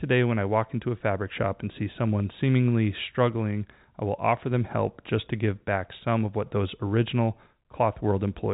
today, when I walk into a fabric shop and see someone seemingly struggling, I will offer them help just to give back some of what those original Cloth World employees